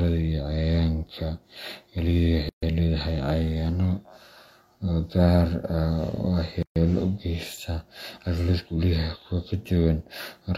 iyo cayayaanka. Galleydu waxay leedahay cayayaanno gaar ah oo waxyeello u geysta, halka lawska uu leeyahay kuwo ka duwan. Marka